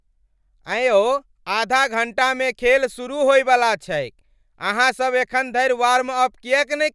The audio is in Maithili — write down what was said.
एँ यौ आधा घण्टामे खेल सुरु होइवला छैक। अहाँ सभ एखन धरि वार्मअप किएक नहि